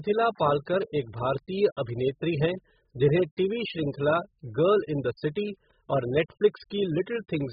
मिथिला पालकर एक भारतीय अभिनेत्री हैं जिन्हें टीवी श्रृंखला गर्ल इन द सिटी और नेटफ़्लिक्स की लिटिल थिंग्स